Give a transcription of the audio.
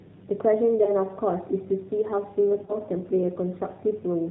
the question then of course is to see how Singapore can play a constructive role